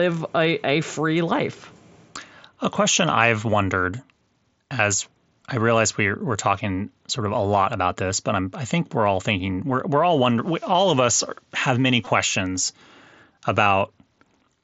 live a, a free life. A question I've wondered as I realize we're, we're talking sort of a lot about this, but I'm, I think we're all thinking, we're, we're all wondering. we, all of us are, have many questions about